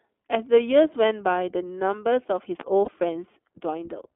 as the years went by the numbers of his old friends dwindled